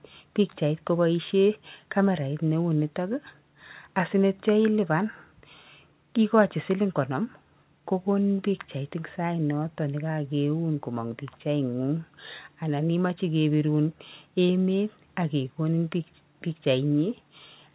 pikchait kobaishe kamertait neu nitok, asinityo ilipan, ikochi siling knom, kokonin pikchait eng sainoto nekakeun komong pikchaing'ung anan imache kebirun emet akekonin pikchainyi